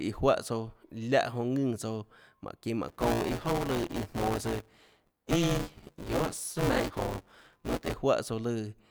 iã juáhã tsouã liáhã jonã ðùnã tsouã mánå çinå mánhå çounã iâ jouà lùã jmonå tsøã ià guiohà sùà meinhâ jonå mønâ tøhê juáhã tsouã lùã